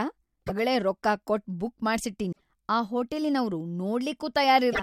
ಅಗಳೇ ರೊಕ್ಕಾ ಕೊಟ್‌ ಬುಕ್‌ ಮಾಡ್ಸಿಟ್ಟಿನಿ ಆ ಹೋಟಲಿನವ್ರು ನೋಡ್ಲಿಕ್ಕೂ ತಯಾರಿರ್ಲಿಲ್ಲ